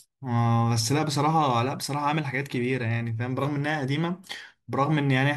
آه بس لا بصراحة لا بصراحة عامل حاجات كبيرة يعني فاهم برغم إنها قديمة برغم إن يعني